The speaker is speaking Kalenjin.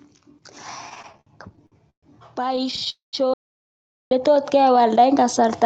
Boisionok ole to kewalda eng kasartab yu, komuch